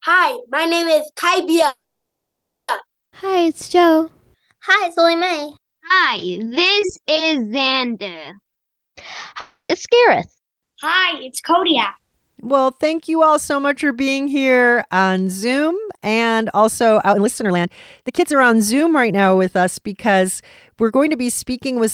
Hi, my name is Kybia. Hi, it's Joe. Hi, it's Lily May. Hi, this is Xander. it's Gareth. Hi, it's Kodiak. Well, thank you all so much for being here on Zoom and also out in listener land. The kids are on Zoom right now with us because we're going to be speaking with